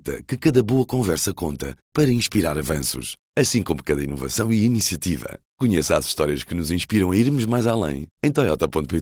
que cada boa conversa conta para inspirar avanços, assim como cada inovação e iniciativa. Conheça as histórias que nos inspiram a irmos mais além em Toyota.pt.